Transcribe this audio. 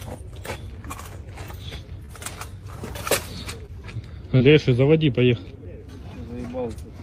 Леший, заводи, поехали. フ